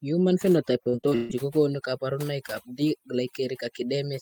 Human Phenotype Ontology kokonu kabarunoikab D glycericacidemia